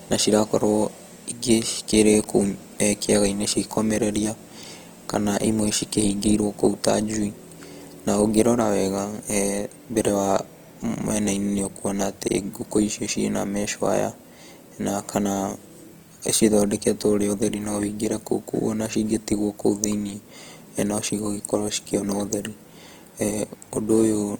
na cirakorwo ingĩ cikĩrĩ o kũu kĩaga-inĩ cigĩkomereria, kana imwe cikĩhingĩirwo kũu ta njui. Na ũngĩrora wega mbere, mwena-inĩ nĩ ũkwona atĩ ngũkũ ici ci ĩna mesh wire, na kana cithondeketwo ũrĩa ũtheri no wingĩre kũu. Koguo ona cingĩtigwo kũu thĩiniĩ no ci gũgĩkorwo cikĩona ũtheri. Ũndũ ũyũ